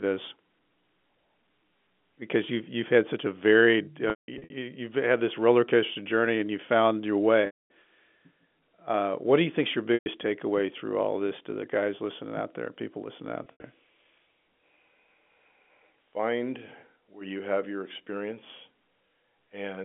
this because you've you've had such a varied you know, you, have had this roller coaster journey and you found your way. Uh, what do you think's your biggest takeaway through all this to the guys listening out there, people listening out there? Find where you have your experience and